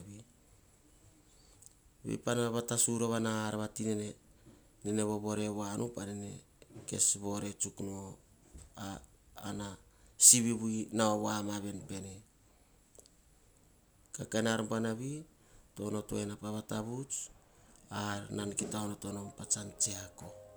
buanavi ve hi tovatasu rovana ar vati. Neng kes vore tsuk nu. Pana sivi vui nau voama pene kain ar buanavi to onoto ena pa vat vuts a uts pa ar nan kita onot onom atsiako.